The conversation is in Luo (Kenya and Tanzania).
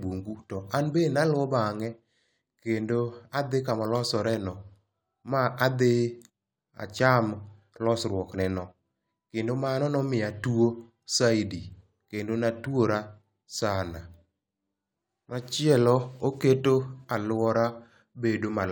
bungu to an be naluo bang'e kendo adhi kamolosore ma adhi acham losruok neno. Kendo mano nomiya tuo zaidi kendo natuora sana. Machielo oketo aluora bedo